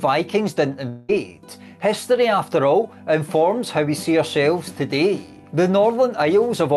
Vikings didn't invade. History, after all, informs how we see ourselves today. The Northern Isles of